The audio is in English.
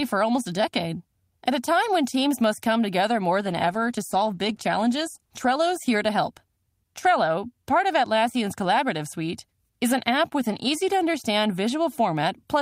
for almost a decade. At a time when teams must come together more than ever to solve big challenges, Trello's here to help. Trello, part of Atlassian's collaborative suite, is an app with an easy to understand visual format plus